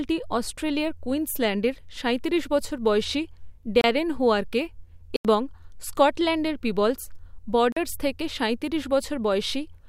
অস্ট্রেলিয়ার কুইন্সল্যান্ডের সাঁইতিরিশ বছর বয়সী ড্যারেন হোয়ারকে এবং স্কটল্যান্ডের পিবলস, বর্ডারস থেকে সাঁইতিরিশ বছর বয়সী